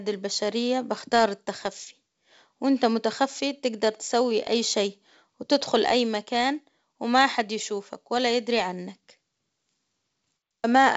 البشرية بختار التخفي، وإنت متخفي تقدر تسوي أي شي، وتدخل أي مكان وما أحد يشوفك، ولا يدري عنك، فما